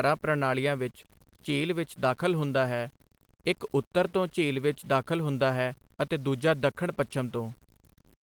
ਪ੍ਰਣਾਲੀਆਂ ਵਿੱਚ ਝੀਲ ਵਿੱਚ ਦਾਖਲ ਹੁੰਦਾ ਹੈ, ਇੱਕ ਉੱਤਰ ਤੋਂ ਝੀਲ ਵਿੱਚ ਦਾਖਲ ਹੁੰਦਾ ਹੈ, ਅਤੇ ਦੂਜਾ ਦੱਖਣ ਪੱਛਮ ਤੋਂ।